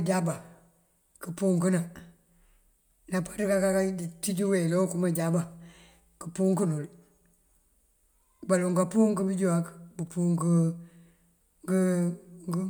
jában këmpunkëna, nampaţ kakaţíj uweel okëma jában këmpunk nol. Baloŋ kampunk bënjúwak, bumpunk